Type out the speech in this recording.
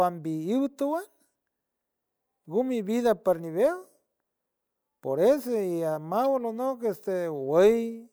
apanbiu tiwel gu mi vida parmi biel por eso llamaw aroc noc este guey